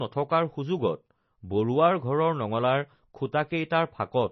নথকাৰ সুযোগত বৰুৱাৰ ঘৰৰ নঙলাৰ খুঁটাকেইটাৰ ফাঁকত